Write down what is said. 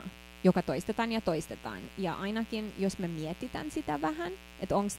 joka toistetaan ja toistetaan. Ja ainakin, jos me mietitään sitä vähän, että onko